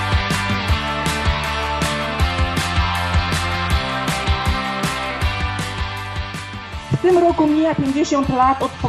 W tym roku mija 50 lat od